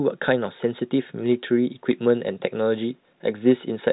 what kind of sensitive military equipment and technology exist inside